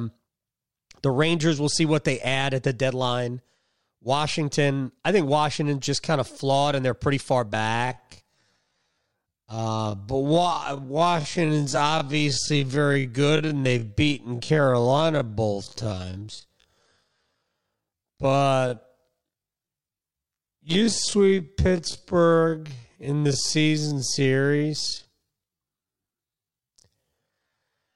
The Rangers will see what they add at the deadline. Washington, I think Washington just kind of flawed and they're pretty far back. Uh, but wa- Washington's obviously very good and they've beaten Carolina both times. But you sweep Pittsburgh in the season series.